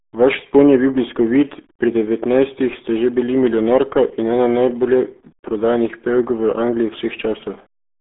Vaš vzpon je bil bliskovit, pri devetnajstih ste že bili milijonarka in ena najbolje prodajanih pevk v Angliji vseh časov!